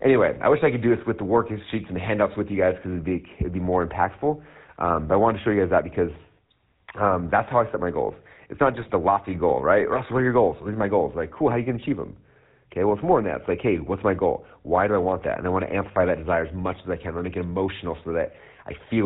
Anyway, I wish I could do this with the worksheets and the handouts with you guys because it'd be it'd be more impactful. Um, but I wanted to show you guys that because um, that's how I set my goals. It's not just a lofty goal, right? Russell, what are your goals? These are my goals. Like, cool, how you gonna achieve them? Okay, well, it's more than that. It's like, hey, what's my goal? Why do I want that? And I want to amplify that desire as much as I can. I want to make it emotional so that I feel